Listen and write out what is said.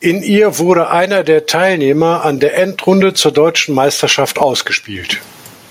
In ihr wurde einer der Teilnehmer an der Endrunde zur deutschen Meisterschaft ausgespielt.